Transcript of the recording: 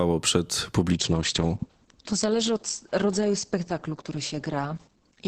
przed publicznością. To zależy od rodzaju spektaklu, który się gra.